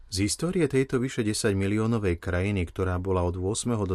Z histórie tejto vyše 10 miliónovej krajiny, ktorá bola od 8. do